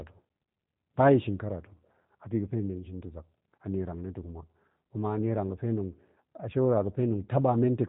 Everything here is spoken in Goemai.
ba yi shin karatu, abi ga̱ fe hen ɗe shin ta̱ zak, a nierang na̱ ta̱ kuma, kuma a nierang ga̱ fe hen tong, a shora ga̱ fe hen tong taba men ta̱